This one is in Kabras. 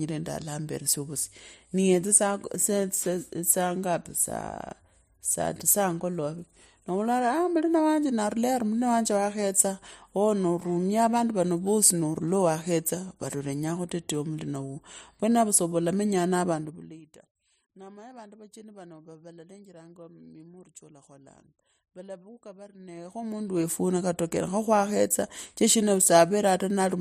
endi alambetesia ovusye nigesta tsa tsa saa ngapi ahh saa tisa angolowe novolo ovi ahh mulina wanje na vula ari mulina wanje wakhetsa oooh noourumia avandu vano vosi norunoo wakhetsa alenyaa khutekha mulina wuuo, wenao soova olamenyaa na vandi vulei tawe naa amanye vandu vacheni vano vale; enjera mima cholakholanga vale uka vari khanee mundu wefu waanwokatoto kene kwakhetsa, sichira shina shina saverekho nali